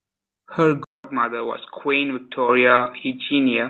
Her godmother was Queen Victoria Eugenia